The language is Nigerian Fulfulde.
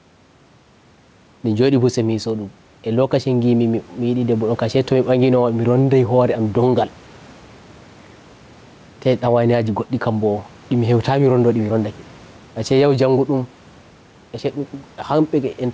jodi mbo sai mi hiso ndumlokaci mbimi mi nyidi debbo on kamashe to mi mbagi nomomiron ndai hore am dongal ndawai niyaji ngoddi kam mbondimi heutayi mi ron ndo ndi mironda keashe yau njangu ndumashe hambe